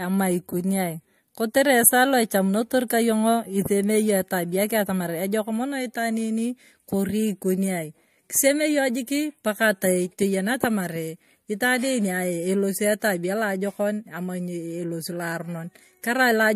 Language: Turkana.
ama ikoniay, kotere esa loichamunotor ka yong’o iseme yongo etabia keng’e atamaria, ejoko mono itaan eken ari ikoniay, kiseme yong’o jiki paka toyene atamari itaan enia ee elosia etabia loajikon, ama elosi loaronon, karai